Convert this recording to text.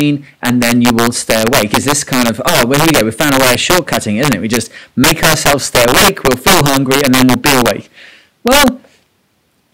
and then you will stay awake. Is this kind of, oh, well, here we go. We found a way of shortcutting, isn't it? We just make ourselves stay awake, we'll feel hungry, and then we'll be awake. Well,